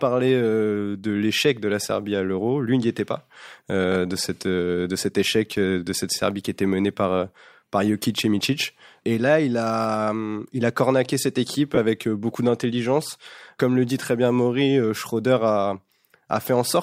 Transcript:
parlé de l'échec de la Serbie à l'Euro, lui n'y était pas, de, cette, de cet échec de cette Serbie qui était menée par par Jokic et Micic. Et là, il a, euh, il a cornaqué cette équipe avec euh, beaucoup d'intelligence. Comme le dit très bien Maury, euh, Schroeder a, a fait en sorte